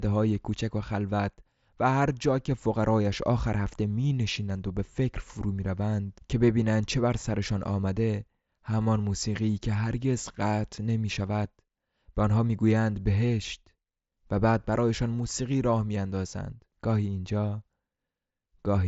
های کوچک و خلوت و هر جا که فقرایش آخر هفته می نشینند و به فکر فرو می روند که ببینند چه بر سرشان آمده همان موسیقی که هرگز قطع نمی شود به آنها می گویند بهشت و بعد برایشان موسیقی راه می اندازند گاهی اینجا گاهی